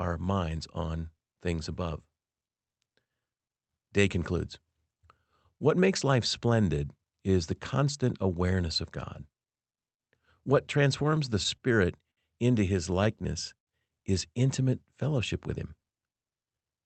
our minds on things above. Day concludes What makes life splendid is the constant awareness of God. What transforms the Spirit into His likeness is intimate fellowship with Him.